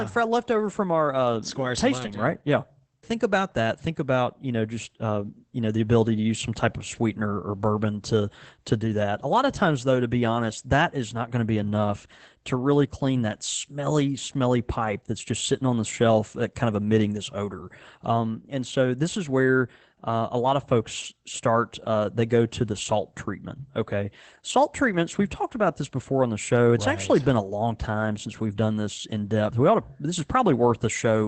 uh, leftover from our uh, Squire tasting, Select, yeah. right? Yeah think about that. Think about you know just uh, you know the ability to use some type of sweetener or bourbon to to do that. A lot of times, though, to be honest, that is not going to be enough to really clean that smelly, smelly pipe that's just sitting on the shelf, uh, kind of emitting this odor. Um, and so this is where uh, a lot of folks start, uh, they go to the salt treatment. Okay. Salt treatments, we've talked about this before on the show. It's right. actually been a long time since we've done this in depth. We ought to, this is probably worth a show